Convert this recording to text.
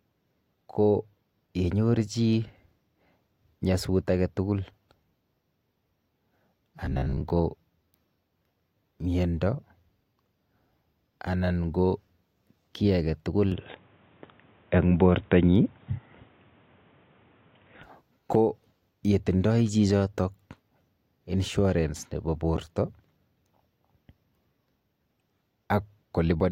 ko yenyor chi nyosutik age tugul anan ko miyondo anan ko kii age tugul eng' bortonyi ko yetindoi chichotok insurance nebo borto ak kolipani